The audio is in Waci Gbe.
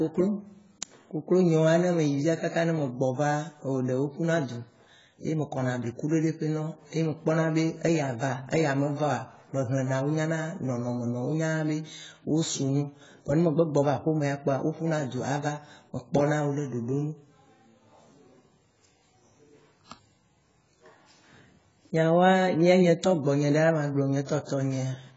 koklo, koklo nye woa, ne me yi via kaka ne megbɔ va, ɖe wo ƒu na du, ye me kɔna bliku ɖe ƒe ɖe nɔwo, ye me kpɔna be, eya va, eya meva oa, me xlena wo nyana nɔnɔme nɔwo, nyana be wo su num. Vɔa ne megbe gbɔ va aƒeme ya kpoa, wo ƒuna du ava, me kpɔna wo ɖe ɖoɖo nu.. Nyawoa nye ŋtɔ gbɔ nye ɖaaa ne magblɔ nye ŋtɔ tɔnyea,